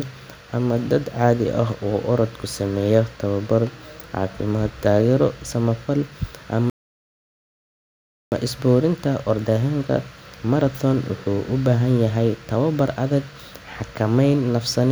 ama dad caadi ah oo orodka u sameeya tababar caafimaad, taageero samafal, ama isboorti. Oradyahanka marathon wuxuu u baahan yahay tababar adag, xakameyn nafsaani